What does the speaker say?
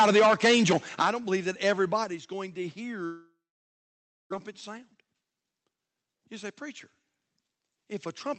of the archangel. I don't believe that everybody's going to hear trumpet sound. You say, Preacher, if a trumpet